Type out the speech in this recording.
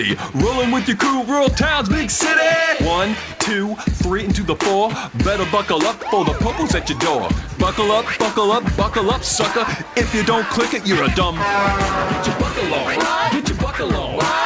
Rolling with your crew, rural towns, big city. One, two, three, into the four. Better buckle up for the purple's at your door. Buckle up, buckle up, buckle up, sucker. If you don't click it, you're a dumb. Get your buckle on, get your buckle on.